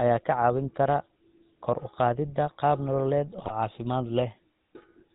ayaa kaa caawin kara kor u qaadida qaab nololeed caafimaad leh.